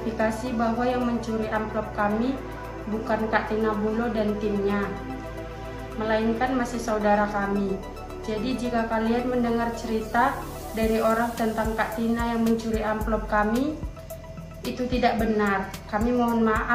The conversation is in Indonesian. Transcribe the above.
bahwa yang mencuri amplop kami bukan Kak Tina Bolo dan timnya, melainkan masih saudara kami. Jadi jika kalian mendengar cerita dari orang tentang Kak Tina yang mencuri amplop kami, itu tidak benar. Kami mohon maaf